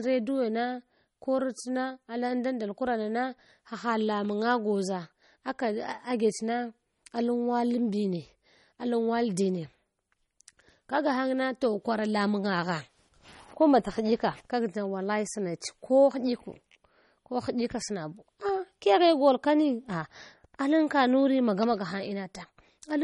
radio na korchna alan dandal kura nana haha lamanga gwoʒa aka agech na alan wala mbine alan wan dine, kaga hang fa toh kwara lamangagha ko mbata hdgika kagchag wallai snach ko ndliku ko ndlika snabu keghe gol kani ah alan kanuri maga maga hang ina tang alan